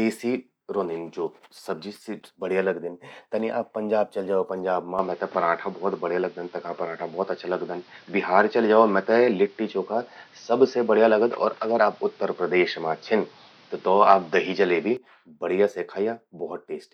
देसी रौंदिन जो, सी बढ़िया लगदिन। तनि आप पंजाब चलि जा, पंजाब मां मेते परांठा भौत बढ़िया लगदन, तखा परांठा भौत अच्छा लगदन। बिहार चलि जावा मेते लिट्टी चौखा सबसे बढ़िया लगद। अगर आप उत्तर प्रदेश मां छिन त तौ दही जलेबी बढ़िया से खय्या। भौत टेस्टी